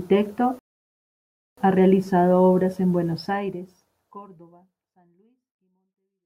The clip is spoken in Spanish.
arquitecto ha realizado obras en Buenos Aires, Córdoba, San Luis y Montevideo.